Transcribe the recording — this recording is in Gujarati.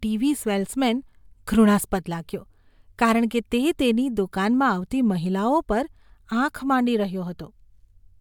ટીવી સેલ્સમેન ઘૃણાસ્પદ લાગ્યો, કારણ કે તે તેની દુકાનમાં આવતી મહિલાઓ પર આંખ માંડી રહ્યો હતો.